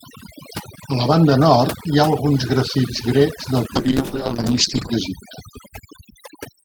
A la banda nord hi ha alguns grafits grecs del període hel·lenístic d'Egipte.